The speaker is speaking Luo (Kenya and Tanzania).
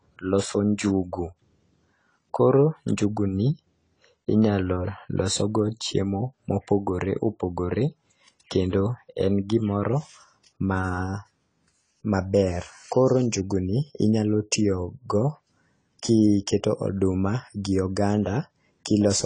loso njugu . Koro njugu ni inyalo loso gi chiemo mopogore opogore kendo en gimoro ma maber. Koro njugu ni inyalo tiyo go kiketo oduma gi oganda kiloso